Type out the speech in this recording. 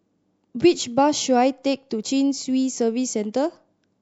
which bus should I take to Chin Swee Service Centre